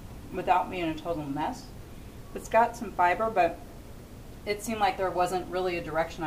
without being a total mess. It's got some fiber, but it seemed like there wasn't really a direction